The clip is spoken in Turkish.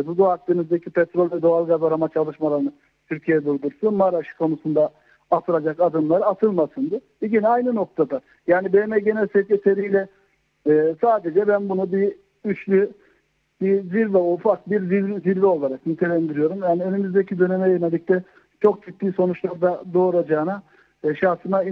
Doğu Akdeniz'deki petrol ve doğal gaz arama çalışmalarını Türkiye durdursun. Maraş konusunda atılacak adımlar atılmasındı. E yine aynı noktada. Yani BM Genel Sekreteriyle e, sadece ben bunu bir üçlü bir zirve ufak bir zirve, zirve olarak nitelendiriyorum. Yani önümüzdeki döneme yönelik de çok ciddi sonuçlar da doğuracağına e, şahsına